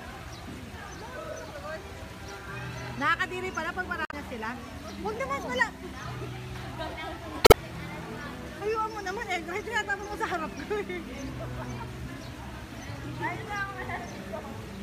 Nakakadiri pala pag marami na sila. Huwag naman wala. Ayuan mo naman, egg eh, rice. Tinatapon mo sa harap ko eh. Ayun na ako na.